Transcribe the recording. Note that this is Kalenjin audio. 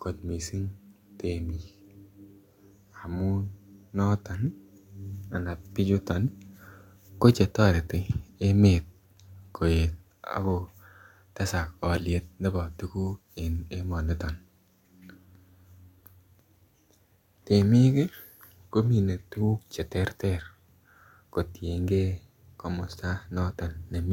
kot missing temik amu noton anan bichuton ko chetoreti emet koet ako tesak koliet nebo tukuk eng emoniton temik komine tukuk che ter ter kotiengei komosta noton